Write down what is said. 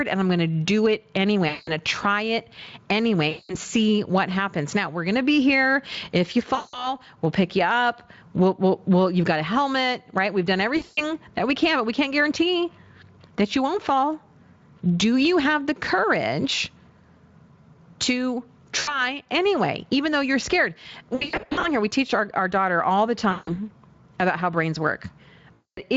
and I'm going to do it anyway. to try it anyway see what happens. Now, we're going to be here. If you fall, we'll pick you up. We'll, we'll, we'll, you've got a helmet, right? We've done everything that we can, but we can't guarantee that you won't fall. Do you have the courage to try anyway, even though you're scared? We kept telling her, we teach our, our daughter all the time about how brains work.